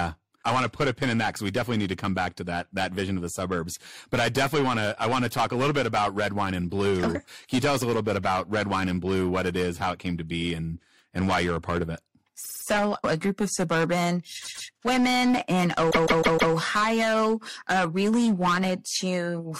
I want to put a pin in that because we definitely need to come back to that that vision of the suburbs. But I definitely want to I want to talk a little bit about red wine and blue. Okay. Can you tell us a little bit about red wine and blue, what it is, how it came to be, and and why you're a part of it? So, a group of suburban women in Ohio uh, really wanted to